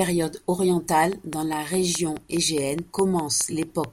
période orientale dans la région Égéenne commence l'Époque